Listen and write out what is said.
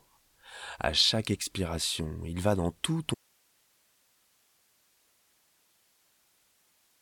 À chaque expiration, il va dans tout ton